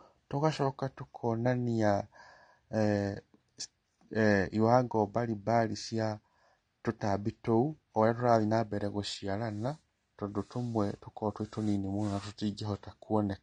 Tũgacoka tũkonania iwango mbarimbari cia tũtambi tũu ũria tũrathiĩ na mbere gũciarana, tondũ tũmwe tũkoragwo twĩ tũ nini mũno na tũ tingĩhota kuoneka.